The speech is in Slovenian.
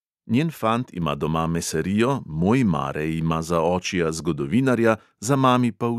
Njen fant ima doma mesarijo, moj mare ima za očija zgodovinarja, za mami pa